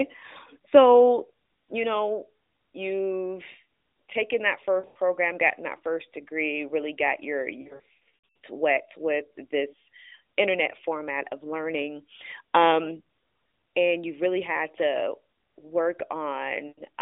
So, you know, you've taken that first program, gotten that first degree, really got your your feet wet with this internet format of learning. Um, and you have really had to work on